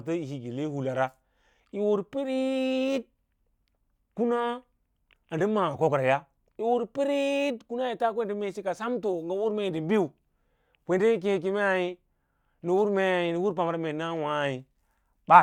hik yi le hulara yi hur piriiɗ kuna ndə maa kokraya yi hur piriiɗ kuna yi taa kwende same si ka santo ngən hur mee ndal biu, kwende yi keẽ yi kemei nə hur maí nə hr pamra mee nawâ ɓaa